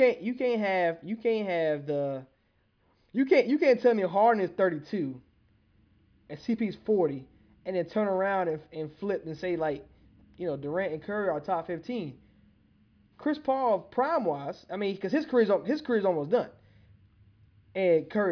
can't you can't have you can't have the you can't you can't tell me Harden is 32 and CP's 40 and then turn around and, and flip and say like, you know, Durant and Curry are top 15. Chris Paul prime wise, I mean, because his career's his career's almost done, and Curry